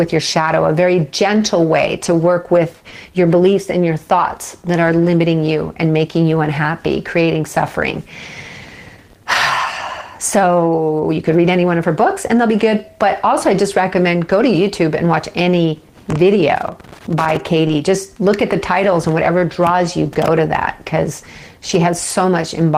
with your shadow, a very gentle way to work with your beliefs and your thoughts that are limiting you and making you unhappy, creating suffering. So you could read any one of her books and they'll be good. But also, I just recommend go to YouTube and watch any video by Katie. Just look at the titles and whatever draws you, go to that because she has so much